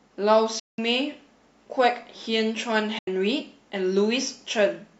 Lau Siew Mei Kwek Hian Chuan Henry and Louis Chen